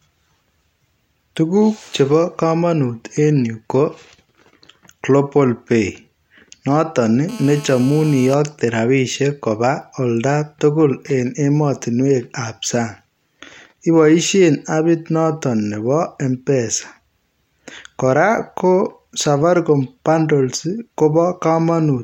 Tuguuk chebo kamanut en Yuu ko [Global pay] notoon ii nechamuun iyaktei rapisheek kobaa olda tugul en ematinweek ab saang ibaisheen appit notoon nebo [mpesa] kora [safaricom bundles] Kobo kamanut